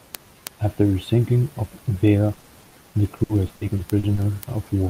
After the sinking of "Vega" the crew was taken prisoner-of-war on